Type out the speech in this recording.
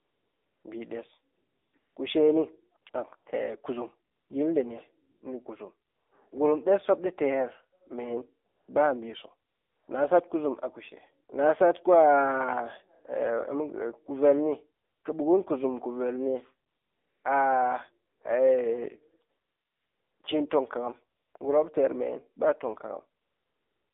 ɓi ɗes kusheni a kusum yilɗe ni ni kusum ngurum ɗes mop ɗi ter meen ba ɓiso. Na sat kusum a kushe na sat kwa ei ku vel ni kɨɓukun kusum ku vel a cin tong kɨkam ngurum mop ɗi ter meen ba tong kɨkam.